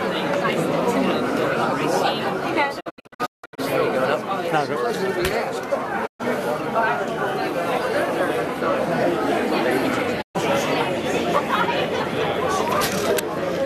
so that